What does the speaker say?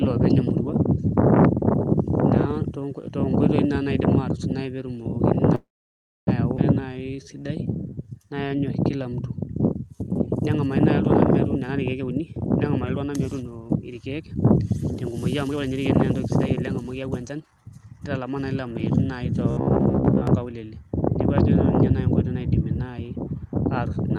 iloopeny imurua toonkoitoi naai naidim aatusuj naai pee etumoki aayau naai sidai lonyorr ]kila mtu neng'amari naai iltung'anak metaa irkeek euni, neng'amari iltung'anak metuuno irkeek tenkumoi amu sidan irkeek oleng' amu keyau enchan nitalamaa naai ilameitin naai toonkaulele neeku nena naai nkoitoi naidimi aatusuj